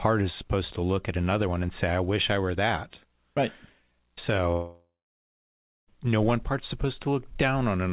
part is supposed to look at another one and say, I wish I were that. Right. So, no one part's supposed to look down on